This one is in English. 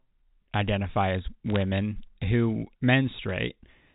identify as women who menstruate.